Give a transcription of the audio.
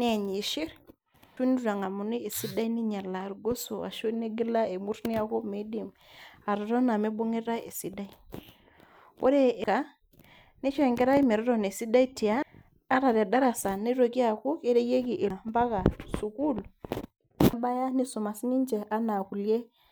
niany ishir ashu nitu engamuni esidai ashu negila emurta niaku midim atotona mibungitae esidai. Ore ele orika , nisho enkerai metotona esidai tiang ata tedarasa nitoki aaku kerewieki ele sukul ,nebaya nisuma sinche anaa kulie